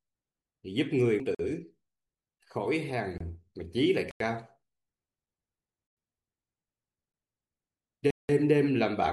thì giúp người quân tử khỏi hàng mà chí lại cao. Đêm đêm làm bạn